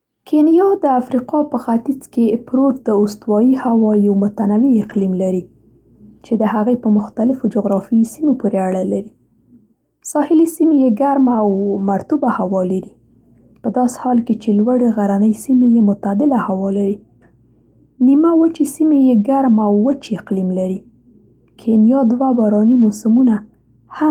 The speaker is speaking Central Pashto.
کینیا، د افریقا په ختیځ کې پروت د استوایي هوا یو متنوع اقلیم لري چې د هغې په مختلفو جغرافیایي سیمو پورې اړه لري. ساحلي سیمې یې ګرمه او مرطوبه هوا لري، په داسې حال کې چې لوړې غرنۍ سیمې یې معتدله هوا لري. نیمه وچې سیمې یې ګرم او وچ اقلیم لري. کینیا دوه باراني موسمونه هم